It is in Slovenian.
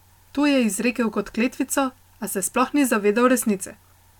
To je izrekel kot kletvico, a se sploh ni zavedal resnice.